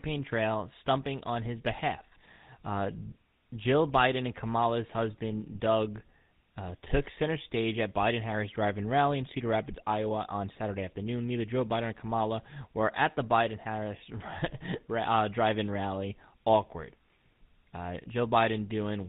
trail, stumping on his behalf. Uh, Jill Biden and Kamala's husband, Doug, uh, took center stage at Biden Harris Drive In Rally in Cedar Rapids, Iowa on Saturday afternoon. Neither Joe Biden or Kamala were at the Biden Harris uh, Drive In Rally. Awkward. Uh, Joe Biden doing